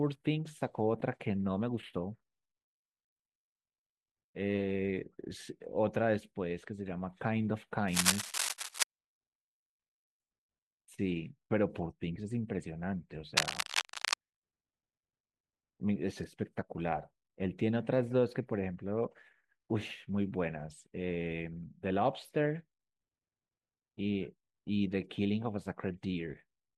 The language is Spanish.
Things sacó otra que no me gustó, eh, s- otra después que se llama Kind of Kindness, sí, pero Poor Things es impresionante, o sea, mi- es espectacular. Él tiene otras dos que, por ejemplo, uy, muy buenas, eh, The Lobster y, y The Killing of a Sacred Deer.